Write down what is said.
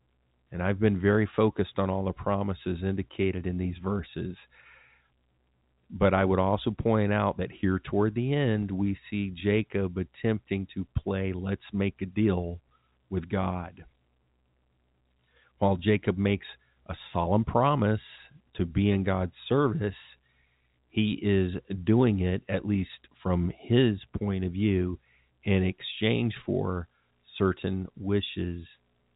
And I've been very focused on all the promises indicated in these verses. But I would also point out that here toward the end, we see Jacob attempting to play, let's make a deal with God. While Jacob makes a solemn promise to be in God's service, he is doing it, at least from his point of view, in exchange for certain wishes